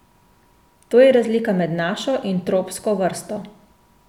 To je razlika med našo in tropsko vrsto.